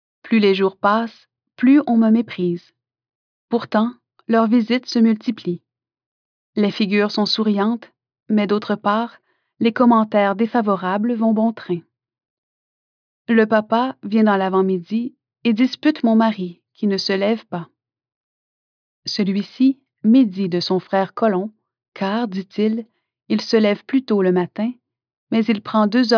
Plus les jours passent, plus on me méprise. Pourtant, leurs visites se multiplient. Les figures sont souriantes, mais d'autre part, les commentaires défavorables vont bon train. Le papa vient dans l'avant-midi et dispute mon mari, qui ne se lève pas. Celui-ci médit de son frère Colomb, car, dit-il, il se lève plus tôt le matin, mais il prend deux